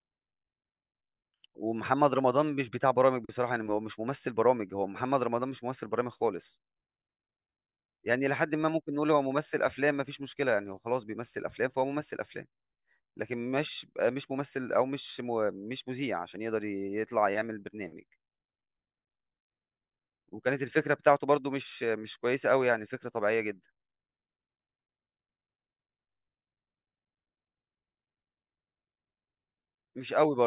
ومحمد رمضان مش بتاع برامج بصراحة يعني هو مش ممثل برامج هو محمد رمضان مش ممثل برامج خالص يعني لحد ما ممكن نقول هو ممثل أفلام مفيش مشكلة يعني هو خلاص بيمثل أفلام فهو ممثل أفلام لكن مش مش ممثل أو مش مو- مش مذيع عشان يقدر يطلع يعمل برنامج وكانت الفكرة بتاعته برضو مش مش كويسة قوي يعني فكرة طبيعية جدا مش قوي